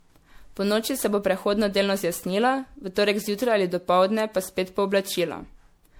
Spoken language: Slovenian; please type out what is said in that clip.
Ponoči se bo prehodno delno zjasnilo, v torek zjutraj ali dopoldne pa spet pooblačilo.